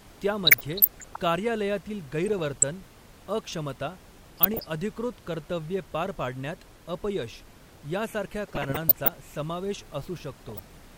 त्यामध्ये कार्यालयातील गैरवर्तन, अक्षमता आणि अधिकृत कर्तव्ये पार पाडण्यात अपयश यासारख्या कारणांचा समावेश असू शकतो.